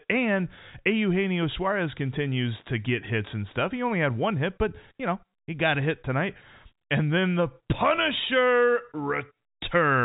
and Eugenio Suarez continues to get hits and stuff. He only had one hit, but you know he got a hit tonight. And then the Punisher returns.